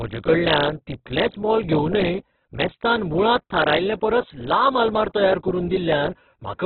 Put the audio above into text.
म्हजेकडल्यान तितलेंच मोल घेवनय मेस्तान मुळांत थारायिल्ले परस लांब आलमार तयार करून दिल्ल्यान म्हाका